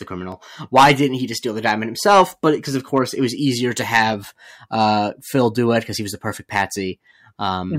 the criminal, why didn't he just steal the diamond himself? But because of course it was easier to have uh, Phil do it because he was the perfect patsy, um,